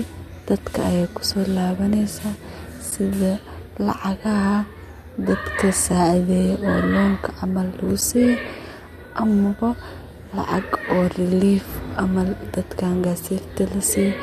daadka ay kusolawaneysa sidha lacagaha daadka sacidheyo oo loan ka camal lagusiyo ama lacaq oo leave ama dadkan gazette ka lasiyo.